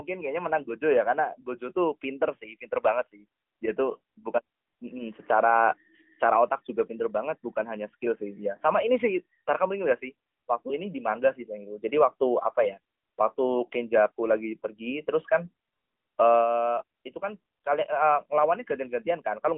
mungkin kayaknya menang Gojo ya karena Gojo tuh pinter sih pinter banget sih dia tuh bukan mm, secara secara otak juga pinter banget bukan hanya skill sih ya sama ini sih ntar kamu ingat gak sih waktu ini di manga sih sayang itu jadi waktu apa ya waktu Kenjaku lagi pergi terus kan eh itu kan kalian eh, ngelawannya gantian-gantian kan. Kalau